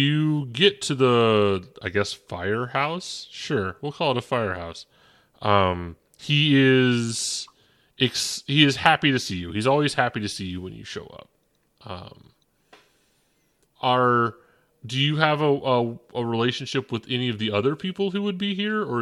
you get to the, I guess, firehouse, sure, we'll call it a firehouse. Um, he is ex- he is happy to see you. He's always happy to see you when you show up. Um, are do you have a, a, a relationship with any of the other people who would be here, or